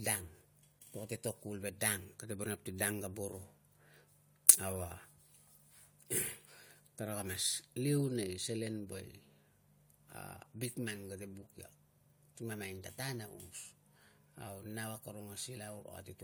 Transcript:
dang. Tarung kate to kuvul ve dang. Kate boro i nap ti dang ka boro, au a taraka mas liu nei selen woe a bikman kate buk ia ti mamain ta tan aungos. Au, nau akorong a silau ate